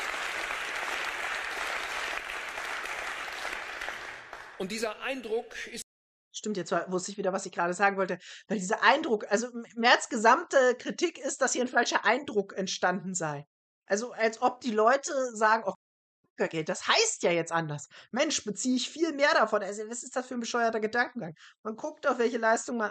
Und dieser Eindruck ist. Stimmt, jetzt wusste ich wieder, was ich gerade sagen wollte. Weil dieser Eindruck, also Merz gesamte Kritik ist, dass hier ein falscher Eindruck entstanden sei. Also als ob die Leute sagen, oh, Geld, das heißt ja jetzt anders. Mensch, beziehe ich viel mehr davon. Also was ist das für ein bescheuerter Gedankengang? Man guckt, auf welche Leistung man